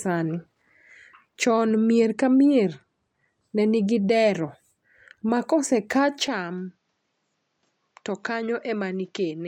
sani, chon mier ka mier ne nigi dero ma koseka cham, to kanyo ema nikene.